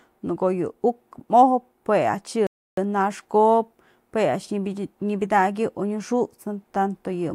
në ko'o yë uk mojëp jue a'ax yë naxkobë, jue a'ax nyëpëdakyë onyëxujsnë tanto